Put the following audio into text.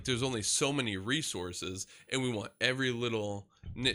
there's only so many resources and we want every little niche